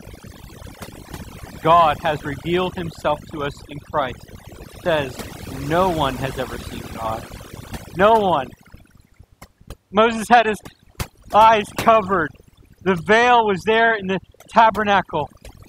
God has revealed himself to us in Christ. It says, No one has ever seen God. No one. Moses had his eyes covered, the veil was there in the tabernacle.